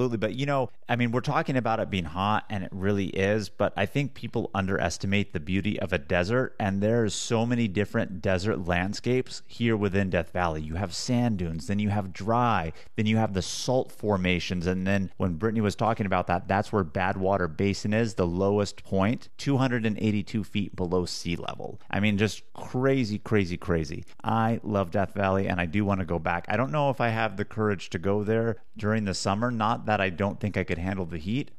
But you know, I mean, we're talking about it being hot, and it really is, but I think people underestimate the beauty of a desert. And there's so many different desert landscapes here within Death Valley. You have sand dunes, then you have dry, then you have the salt formations. And then when Brittany was talking about that, that's where Badwater Basin is, the lowest point, 282 feet below sea level. I mean, just crazy, crazy, crazy. I love Death Valley, and I do want to go back. I don't know if I have the courage to go there during the summer. Not that I don't think I could could handle the heat.